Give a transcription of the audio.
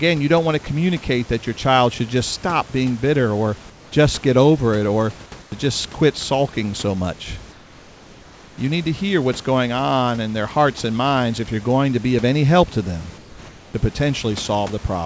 Again, you don't want to communicate that your child should just stop being bitter or just get over it or to just quit sulking so much. You need to hear what's going on in their hearts and minds if you're going to be of any help to them to potentially solve the problem.